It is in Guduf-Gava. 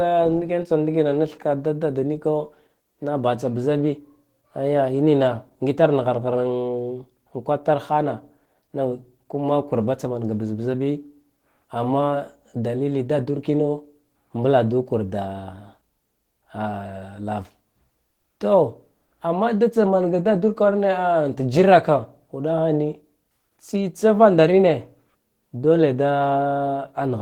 tsa ndika u tsa ndikira nath ka daddado niko na ba tsa bza bi ayya inina ngitar nahar har an kwartar hana kuma kur ba tsana lar bazbzbi amma dalili dadur kino mbladu kur da aa lav to amma da tsa manga dadur kwarane a jira ka uɗdahe ni tsitsa vandarine dole da